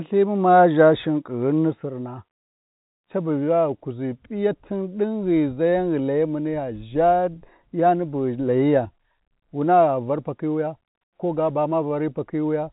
Lthin ma ʒha shinkighin ni Sirna, cabu ʒha ghi kuʒi piyatin ɗin ghi ghu zayan, ghi layi, muniya ʒha yayi bu ghi Layiya, wuna gha var palkhi wuya, koga bama vari pakhi wuya,